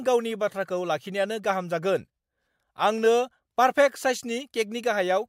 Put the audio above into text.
गावनि बाथ्राखौ लाखिनायानो गाहाम जागोन। आंनो पार्फेक्ट साइजनि केकनि गाहायाव